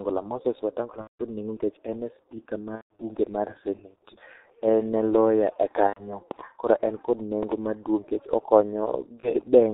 Moses Wetangula nikod nengo nikech en e speaker mar bunge mar senate en e lawyer ma koro en kod nengo nikech okonyo jengo